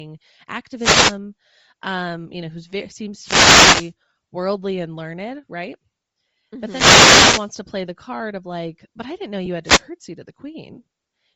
activism, um, you know, who ve- seems to be very worldly and learned, right? Mm-hmm. But then mm-hmm. she also wants to play the card of like, but I didn't know you had to curtsy to the queen.